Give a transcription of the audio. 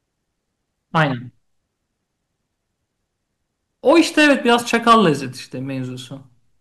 aynen. O işte evet biraz çakal lezzet işte mevzusu.